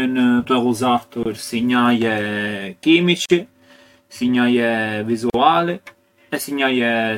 tue ghuzartur sinjaje kimiçi, sinjaje vizuale e sinjaje